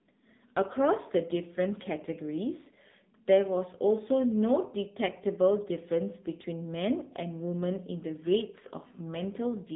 across the different categories there was also no detectable difference between men and women in the rates of mental